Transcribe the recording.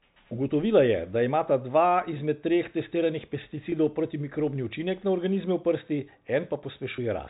Ugotovila je, da imata dva izmed treh testiranih pesticidov protimikrobni učinek na organizme v prsti, en pa pospešuje